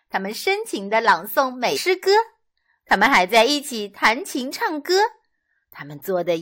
他们深情地朗诵美诗歌，他们还在一起弹琴唱歌。他们做的